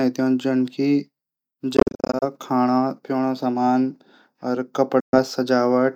दिण। जनकी जगह खाणू पीणा सामान कपडा सजावट